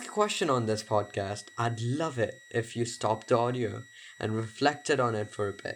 a question on this podcast, I'd love it if you stopped the audio and reflected on it for a bit.